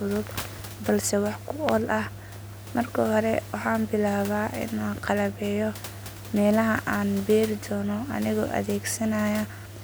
fudud balse wax ku ool ah. Marka hore waxaan bilaabaa in aan qalabeeyo meelaha aan beeri doono anigoo adeegsanaya